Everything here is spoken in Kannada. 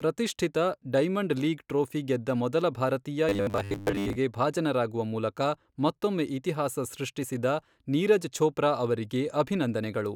ಪ್ರತಿಷ್ಠಿತ ಡೈಮಂಡ್ ಲೀಗ್ ಟ್ರೋಫಿ ಗೆದ್ದ ಮೊದಲ ಭಾರತೀಯ ಎಂಬ ಹೆಗ್ಗಳಿಕೆಗೆ ಭಾಜನರಾಗುವ ಮೂಲಕ ಮತ್ತೊಮ್ಮೆ ಇತಿಹಾಸ ಸೃಷ್ಟಿಸಿದ ನೀರಜ್ ಛೋಪ್ರಾ ಅವರಿಗೆ ಅಭಿನಂದನೆಗಳು.